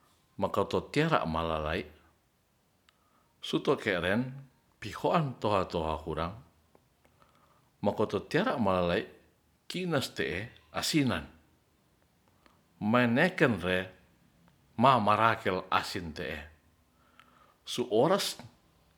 mokoro tera malalai suto keren pihoan toa-toa hurang mokoto tera malai kinas te'e asinan meneken re ma marakel asin te e su oras